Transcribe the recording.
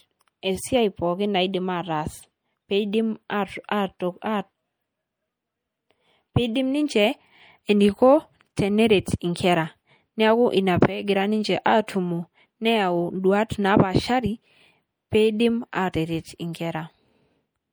esiai pookin naidim aataas pee idim ninche eniko teneret nkera, neeku ina pee egira ninche aatumo neyau induaat naapashaari pee idim aataret nkera.